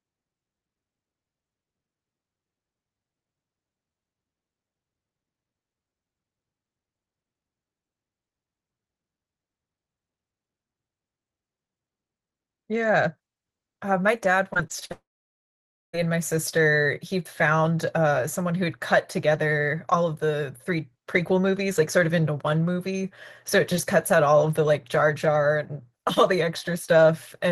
Yeah. Uh, my dad once and my sister, he found uh, someone who had cut together all of the three prequel movies, like sort of into one movie. So it just cuts out all of the like Jar Jar and all the extra stuff and